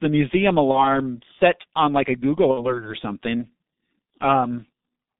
the museum alarm set on like a Google or something. Um,